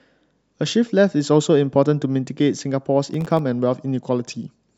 a shift left is also important to mitigate Singapore's income and wealth inequality